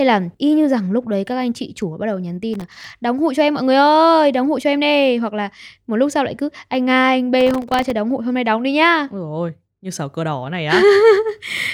là y như rằng lúc đấy các anh chị chủ bắt đầu nhắn tin là đóng hụi cho em mọi người ơi đóng hụi cho em đi hoặc là một lúc sau lại cứ anh a anh b hôm qua chưa đóng hụi hôm nay đóng đi nhá ôi ôi như sầu cơ đỏ này á